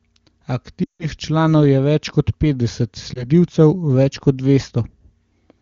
Aktivnih članov je več kot petdeset, sledilcev, več kot dvesto.